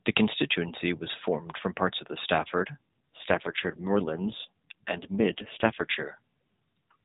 The constituency was formed from parts of the Stafford, Staffordshire Moorlands and Mid Staffordshire.